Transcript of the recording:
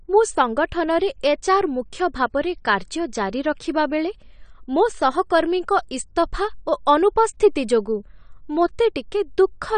ମୁଁ ସଙ୍ଗଠନରେ ଏଚ୍.ଆର୍. ମୁଖ୍ୟ ଭାବରେ କାର୍ଯ୍ୟ ଜାରି ରଖିବା ବେଳେ ମୋ ସହକର୍ମୀଙ୍କ ଇସ୍ତଫା ଓ ଅନୁପସ୍ଥିତି ଯୋଗୁଁ ମୋତେ ଟିକେ ଦୁଃଖ